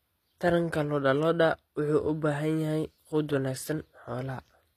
Taranta lo'da lo'da waxay u baahan tahay quud wanaagsan xoolaha.